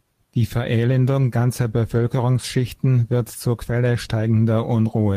Die Verelendung ganzer Bevölkerungsschichten wird zur Quelle steigender Unruhe.